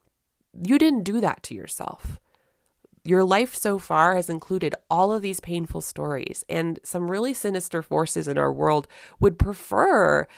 You didn't do that to yourself. Your life so far has included all of these painful stories, and some really sinister forces in our world would prefer